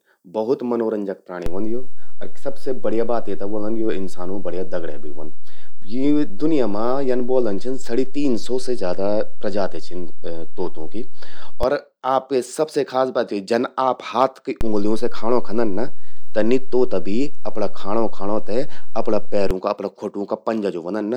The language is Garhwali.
बहुत मनोरंजक प्राणी ह्वंद यो। सबसे बढ्या बात येते ब्वोल्दन कि यो इंसानो बढ्या दगड़्या भी व्हंद। यूं दुनिया मां यन ब्वोल्दन छिन कि साढ़े तीन सौ से ज्यादा प्रजाति छिन तोतूं कि और सबसे खास बात या चि कि जन आप हाथ कि उंगल्यूं से खाणों खंदन ना, तनि तोता भी अपणां खाणों खाणों ते अपणा परों का, अपणां ख्वोटूं का पंजा ज्वो ह्वोंदन